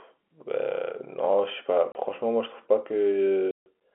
bah, non, je sais pas. Franchement, moi, je trouve pas que.